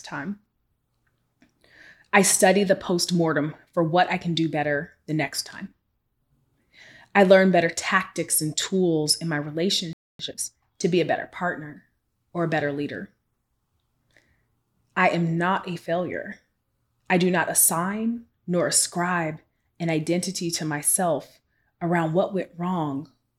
time. I study the post mortem for what I can do better the next time. I learn better tactics and tools in my relationships to be a better partner or a better leader. I am not a failure. I do not assign nor ascribe an identity to myself around what went wrong